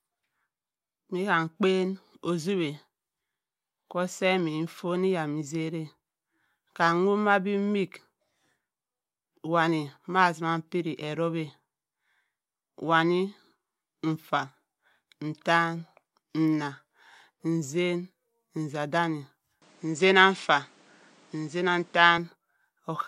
Mbi kam mkpen ojip, mfuna iyamitah kam mwo ma bi iwik wanne mah ebiri erob. Wanne. nfa. ntan. nna. nchen. nchendane. nchenonfa. nchenontane.